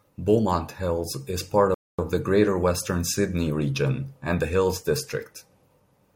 Beaumont Hills is part of the Greater Western Sydney region and the Hills District.